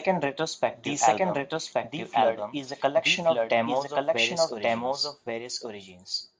The second retrospective album, "The Flood", is a collection of demos of various origins.